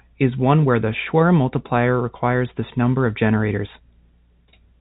is one where the Schur multiplier requires this number of generators.